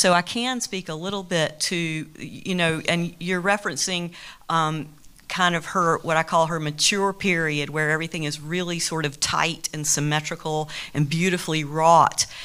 so I can speak a little bit to, you know, and you're referencing um, kind of her, what I call her mature period, where everything is really sort of tight and symmetrical and beautifully wrought.